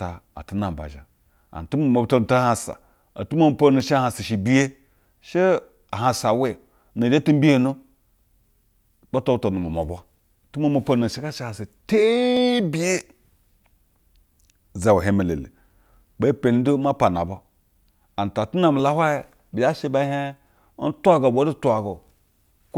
ta ate namba zhiaj and yu momo moputanu shɛ tuhansa otu momo pwo nonu shehansa shɛ biye. she ahansa weo ne zha ti mbiyono butu butu nu umwamwa bwa tu momo pwononu shiga sha hansa teebiye uzawa heime elele. Bee mpeni du ma pana bu. And ta ate name la hwaye, be tha she